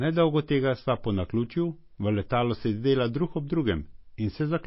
Nedolgo tega sva po naključju v letalu sedela drug ob drugem in se